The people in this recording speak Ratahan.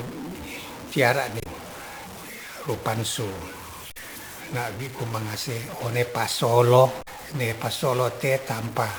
tiara de rupan su nawiku mangase ore pasolo ne pasolo ne tampa